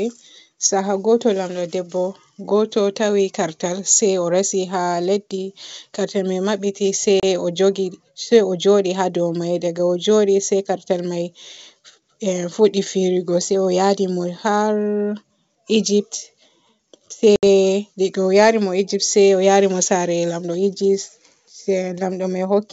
saha gotol am ɗo debbo. Goto taawi kartal se o reesi haa leddi karte may mabbiti se o joogi- se o njoodi haa ɗou may daga o njoodi se kartal may fu-fuɗɗi fiirugo se o yaadi mo har Egipt se diga o yaari mo Egipt se o yaari saare laamɗo Egipt se laamɗo may hokki